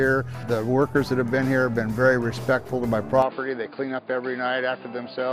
The workers that have been here have been very respectful to my property. They clean up every night after themselves.